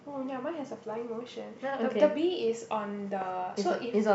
oh ya mine has a flying motion the the bee is on the so if